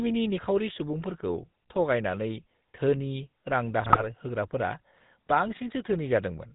गामिनि निखावरि सुबुंफोरखौ थगायनानै धोनि रां-दाहार होग्राफोरा बांसिनसो धोनि जादोंमोन!